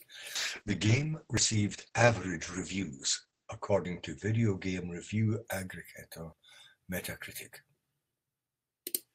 The game received "average" reviews, according to video game review aggregator Metacritic.